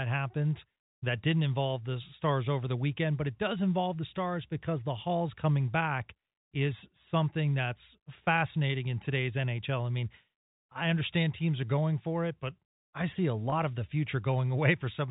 happened that didn't involve the Stars over the weekend, but it does involve the Stars because the Hall's coming back is something that's fascinating in today's NHL. I mean, I understand teams are going for it, but I see a lot of the future going away for some